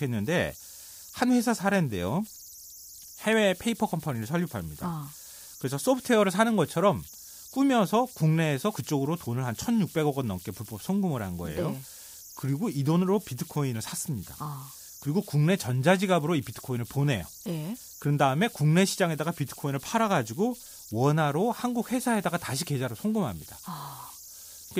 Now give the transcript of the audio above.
단속했는데 한 회사 사례인데요. 해외 페이퍼 컴퍼니를 설립합니다. 아. 그래서 소프트웨어를 사는 것처럼 꾸며서 국내에서 그쪽으로 돈을 한 1,600억 원 넘게 불법 송금을 한 거예요. 네. 그리고 이 돈으로 비트코인을 샀습니다. 아. 그리고 국내 전자지갑으로 이 비트코인을 보내요. 예. 그런 다음에 국내 시장에다가 비트코인을 팔아가지고 원화로 한국 회사에다가 다시 계좌로 송금합니다. 아. 그러니까